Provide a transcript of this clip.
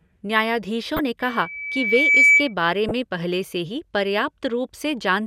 न्यायाधीशों ने कहा कि वे इसके बारे में पहले से ही पर्याप्त रूप से जानते